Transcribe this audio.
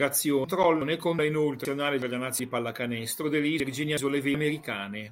federazione controlla inoltre la nazionale di pallacanestro delle Isole Vergini americane.